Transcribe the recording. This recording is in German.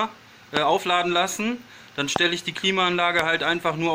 äh, aufladen lassen. Dann stelle ich die Klimaanlage halt einfach nur auf